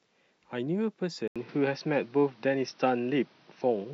I knew A Person Who has Met Both Dennis Tan Lip Fong